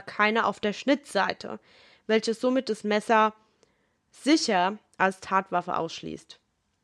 keine auf der Schnittseite, welches somit das Messer sicher als Tatwaffe ausschließt.